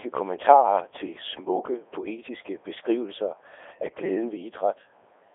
kommentarer til smukke poetiske beskrivelser af glæden ved idræt.